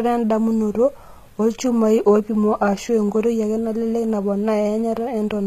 tendumunoto oolchumai oipimo aashu nkoitoi ake naalelek naaponaa eanyata entonata.